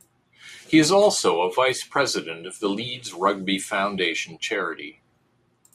He is also a Vice President of the Leeds Rugby Foundation charity.